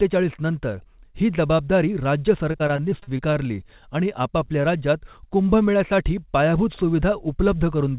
सत्तेचाळीस नंतर, ही जबाबदारी राज्य सरकारांनी स्वीकारली आणि आपापल्या राज्यात कुंभमेळ्यासाठी पायाभूत सुविधा उपलब्ध करून